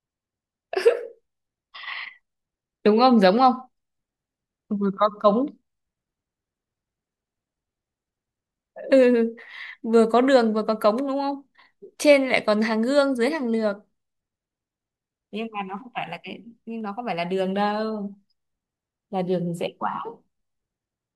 Đúng không? Giống không? Vừa có cống, ừ, vừa có đường vừa có cống đúng không? Trên lại còn hàng gương, dưới hàng lược. nhưng mà nó không phải là cái nhưng nó không phải là đường đâu là đường thì dễ quá